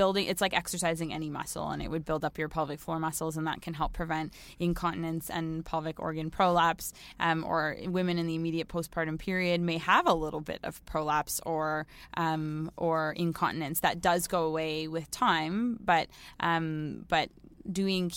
building, it's like exercising any muscle, and it would build up your pelvic floor muscles, and that can help prevent incontinence and pelvic organ prolapse. Um, or women in the immediate postpartum period may have a little bit of prolapse or um, or incontinence that does go away with time, but um, but doing